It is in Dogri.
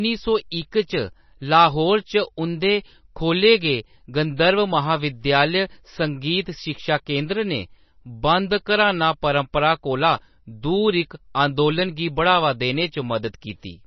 सौ इक च लाहौर च उंʼदे खोल्ले गे गंधर्व महाविद्यालय संगीत शिक्षा केंदर ने बंद घराना परपंरा कोला दूर इक अंदोलन गी बढ़ावा देने च मदद कीती।